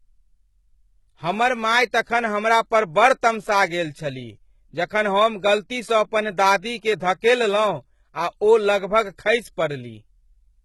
हमर माय तखन हमरा पर बड़ तमसा गेल छलीह जखन हम गलतीसँ अपन दादीकेँ धकेललहुँ आ ओ लगभग खसि पड़लीह।